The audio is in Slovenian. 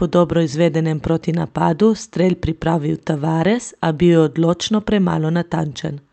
dobro izvedenem protinapadu strel pripravil Tavares, a bil odločno premalo natančen.